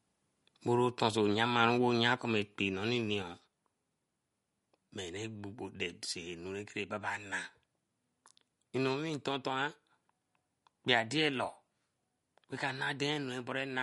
oro tonse yama, wo yankor ekpee noninioo ra gbogbo anu rabe nana na in nowi nten tonyan raka na daenu raka gba derena